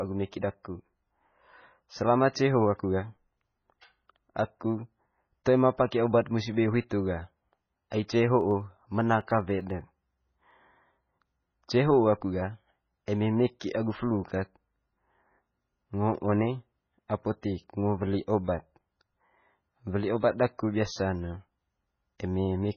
agu meki daku. Selama ce ho aku ga aku toe ma pake obat musi beo hitu ga, ai ce ho mena kawe'd de. Ce ho aku ga eme meki agu flu ket ngo one apotik ngo weli obat, weli obat daku biasa'n ne eme